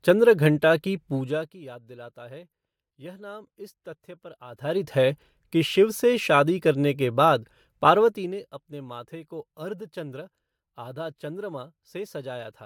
चंद्रघंटा की पूजा की याद दिलाता है, यह नाम इस तथ्य पर आधारित है कि शिव से शादी करने के बाद, पार्वती ने अपने माथे को अर्धचंद्र आधा चंद्रमा से सजाया था।